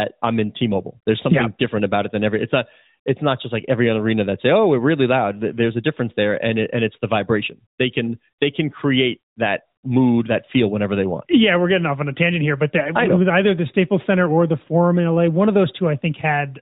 I'm in T-Mobile. There's something yeah. different about it than every. It's not. It's not just like every arena that say, "Oh, we're really loud." There's a difference there, and it, and it's the vibration. They can they can create that mood, that feel whenever they want. Yeah, we're getting off on a tangent here, but it was either the Staples Center or the Forum in LA. One of those two, I think, had